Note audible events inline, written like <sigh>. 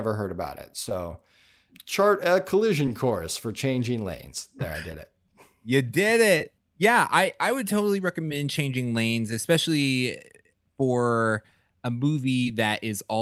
never heard about it. So chart a collision course for changing lanes. There, I did it. <laughs> you did it. Yeah, I, I would totally recommend changing lanes, especially for a movie that is all